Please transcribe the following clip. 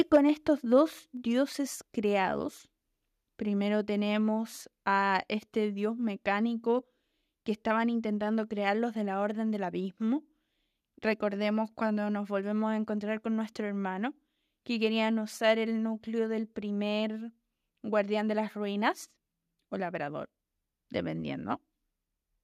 con estos dos dioses creados. Primero tenemos a este dios mecánico que estaban intentando crear los de la Orden del Abismo. Recordemos cuando nos volvemos a encontrar con nuestro hermano, que querían usar el núcleo del primer guardián de las ruinas, o labrador, dependiendo.